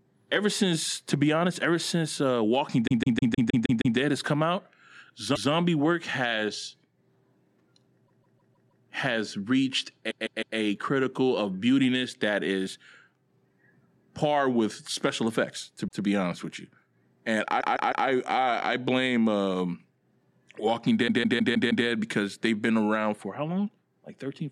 ever since, to be honest, ever since uh, Walking Dead has come out, zombie work has has reached a critical of beautiness that is par with special effects, to be honest with you. And I I, I blame um, Walking Dead because they've been around for how long? Like 13,